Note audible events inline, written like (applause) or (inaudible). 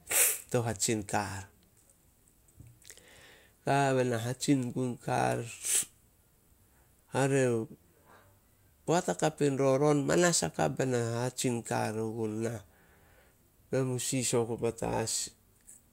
(noise) to hatsin kar. Ka be na hatsin gun kar. Hare poat akap in roron, manas akap be na hahatsin kar o gun. Men mu siso oku petas,